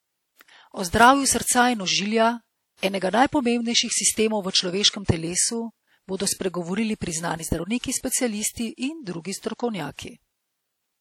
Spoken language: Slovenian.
O zdravju srca in ožilja, enega najpomembnejših sistemov v človeškem telesu, bodo spregovorili priznani zdravniki specialisti in drugi strokovnjaki.